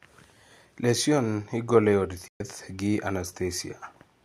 Lesion igolo ei od thieth gi anasthesia